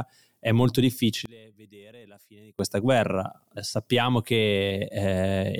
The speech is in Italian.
è molto difficile vedere la fine di questa guerra. Sappiamo che, eh, e